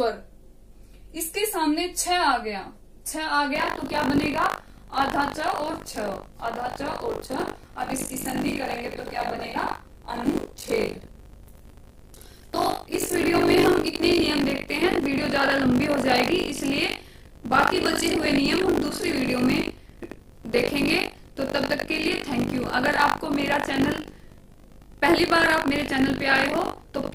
स्वर इसके सामने छ आ गया छ आ गया तो क्या बनेगा आधा छ और छ आधा छ और छ अब इसकी संधि करेंगे तो क्या बनेगा अनुच्छेद तो इस वीडियो में हम इतने नियम देखते हैं वीडियो ज्यादा लंबी हो जाएगी इसलिए बाकी बचे हुए नियम हम दूसरी वीडियो में देखेंगे तो तब तक के लिए थैंक यू अगर आपको मेरा चैनल पहली बार आप मेरे चैनल पे आए हो तो